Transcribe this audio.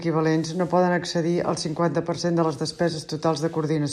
equivalents no poden excedir el cinquanta per cent de les despeses totals de coordinació.